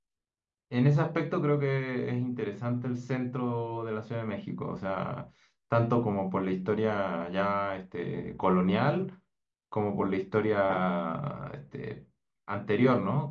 En ese aspecto creo que es interesante el centro de la Ciudad de México, o sea, tanto como por la historia ya este, colonial, como por la historia este, anterior, ¿no?